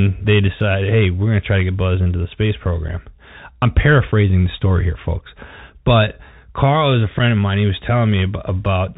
they decided, hey, we're going to try to get Buzz into the space program. I'm paraphrasing the story here, folks, but Carl is a friend of mine. He was telling me about, about